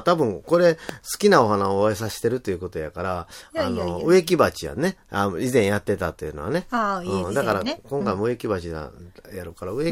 多分これ好きなお花をお植えさせてるということやからあの植木鉢やねあ以前やってたっていうのはねうん、だから今回も植木鉢だ、やるから植